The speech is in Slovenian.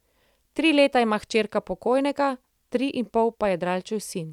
Tri leta ima hčerka pokojnega, tri in pol pa jadralčev sin.